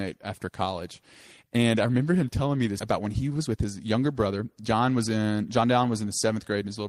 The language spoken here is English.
after college. And I remember him telling me this about when he was with his younger brother. John was in John Dallin was in the seventh grade, and his little